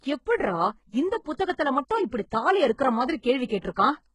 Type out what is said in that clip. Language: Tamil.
எப்டுறா இந்த புத்தகத்துல மட்டும் இப்படி தாலி அறுக்கற மாதிரி கேள்வி கேட்டுருக்கான்